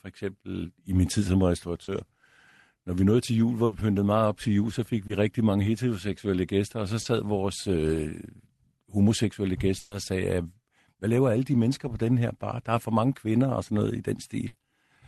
for eksempel i min tid som restauratør. Når vi nåede til jul, hvor vi pyntede meget op til jul, så fik vi rigtig mange heteroseksuelle gæster, og så sad vores øh, homoseksuelle gæster og sagde, at hvad laver alle de mennesker på den her bar? Der er for mange kvinder og sådan noget i den stil.